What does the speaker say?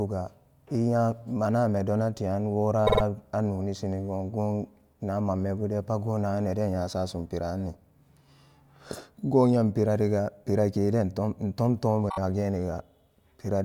eya manamedonate nyan wora a noni sini gon na mammebu de pa go nagan neden nyasusum piranni gon nyampirariga pirakeden tom intomtom wageniga piraden